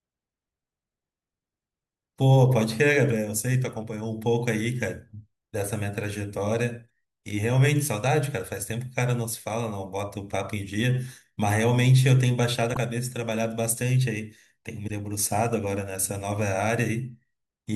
Pô, pode crer, Gabriel. Eu sei, tu acompanhou um pouco aí, cara, dessa minha trajetória. E realmente, saudade, cara. Faz tempo que o cara não se fala, não bota o papo em dia. Mas realmente eu tenho baixado cabeça e trabalhado bastante aí. Tenho me debruçado agora nessa nova área aí.